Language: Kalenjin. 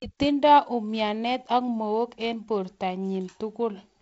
Kitindoi umianet ak mook eng bortonyi tugul.